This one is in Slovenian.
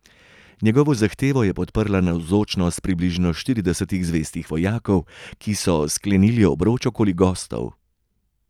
Njegovo zahtevo je podprla navzočnost približno štiridesetih zvestih vojakov, ki so sklenili obroč okoli gostov.